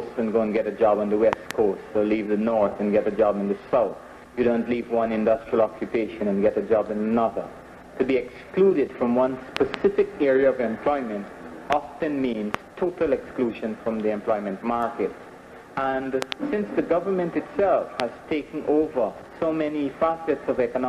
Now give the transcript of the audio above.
and go and get a job on the West Coast, or leave the North and get a job in the South. You don't leave one industrial occupation and get a job in another. To be excluded from one specific area of employment often means total exclusion from the employment market. And since the government itself has taken over so many facets of economic